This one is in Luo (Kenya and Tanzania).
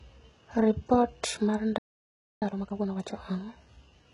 Ripot mar ndalo ma kawuono wacho ang'o?